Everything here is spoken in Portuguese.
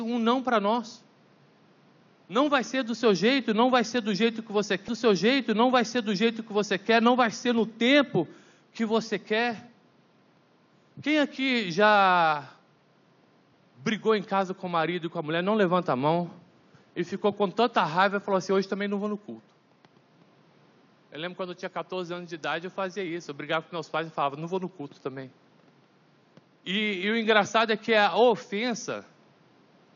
um não para nós. Não vai ser do seu jeito, não vai ser do jeito que você quer, não vai ser no tempo que você quer. Quem aqui já brigou em casa com o marido e com a mulher, não levanta a mão, e ficou com tanta raiva e falou assim: hoje também não vou no culto. Eu lembro quando eu tinha 14 anos de idade, eu fazia isso. Eu brigava com meus pais e falava, não vou no culto também. E, e o engraçado é que a ofensa